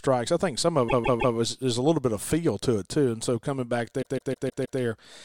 strikes. I think some of it is a little bit of feel to it too, and so coming back there,